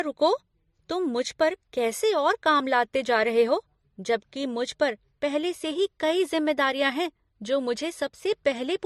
रुको, तुम मुझ पर कैसे और काम लादते जा रहे हो, जबकि मुझ पर पहले से ही कई ज़िम्मेदारियां हैं जो मुझे सबसे पहले